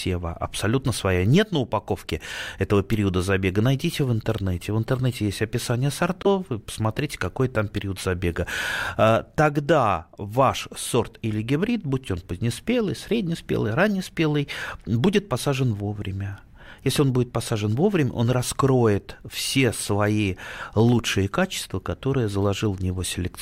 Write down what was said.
посева. Абсолютно своя. Нет на упаковке этого периода забега. Найдите в интернете. В интернете есть описание сортов. вы Посмотрите, какой там период забега. А, тогда ваш сорт или гибрид, будь он позднеспелый, средний, среднеспелый, раннеспелый будет посажен вовремя если он будет посажен вовремя, он раскроет все свои лучшие качества, которые заложил в него